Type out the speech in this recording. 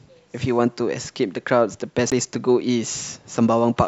if you want to escape the crowds the best place to go is Sembawang Park